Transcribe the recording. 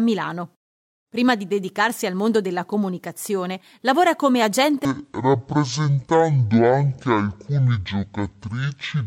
Milano. Prima di dedicarsi al mondo della comunicazione, lavora come agente rappresentando anche alcune giocatrici